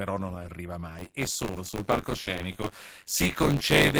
però non arriva mai e solo sul palcoscenico si concede